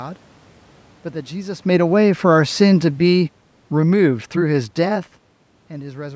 God but that Jesus made a way for our sin to be removed through his death and his